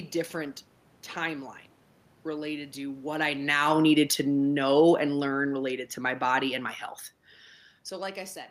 different timeline related to what I now needed to know and learn related to my body and my health. So, like I said,